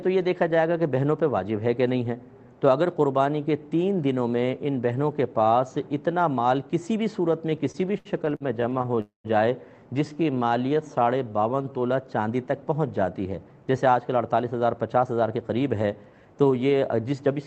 تو یہ دیکھا جائے گا کہ بہنوں پہ واجب ہے کہ نہیں ہے تو اگر قربانی کے تین دنوں میں ان بہنوں کے پاس اتنا مال کسی بھی صورت میں کسی بھی شکل میں جمع ہو جائے جس کی مالیت ساڑھے باون تولہ چاندی تک پہنچ جاتی ہے جیسے آج کل اڑتالیس ہزار پچاس ہزار کے قریب ہے تو یہ جس جب اس